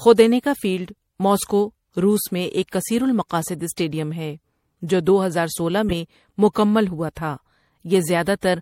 Khodynka field, Moscow, روس میں ایک کثیر االمقاصد اسٹیڈیم ہے، جو دو ہزار سولہ میں مکمل ہوا تھا یہ زیادہ تر